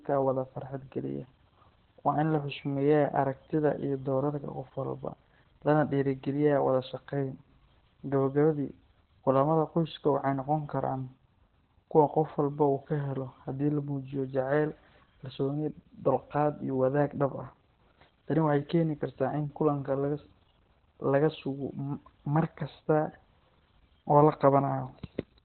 wada farxad geliya. Waa in la xushmeeyaa aragtida iyo doorarka qof walba, lana dhiirrigeliyaa wada shaqayn. Gabagabadii, kulamada qoyska waxay noqon karaan kuwo qof walba uu ka helo haddii la muujiyo jacayl, kalsooni, dulqaad iyo wadaag dhab ah. Tani waxay keeni kartaa in kulanka laga sugo mar kasta oo la qabanayo.